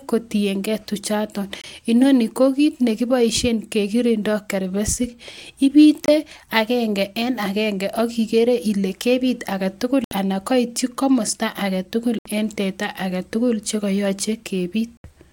kotienge tuchaatok. Inoni ko kit nekiboishien kegirindoo kerbesiik, ibite agenge en agenge ak ikeere Ile keebit agetugul anan koityii komostoo agetugul en teta agetugul nekoyoche kebiit